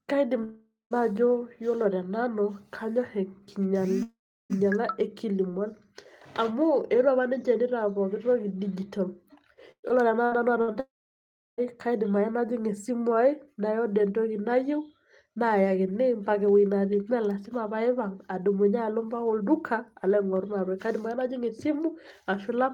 Kaidim najo iyiolo te nanu kanyoor enkinying'a e Killmall amuu eetuo aapa ninche neitaa pooki toki digital. Iyiolo tanaikata nanu atonita kaidim aake najing esimu aai, naiorder entoki nayieu, naayakini mbaka ewueji natii. iime lazima paipang, adumunye aalo mpaka olduka, aao aing'oru iina toki. Kaidim aake najing esimu arashu laptop